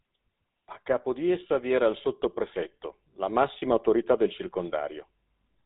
A capo di essa vi era il sottoprefetto, la massima autorità del circondario.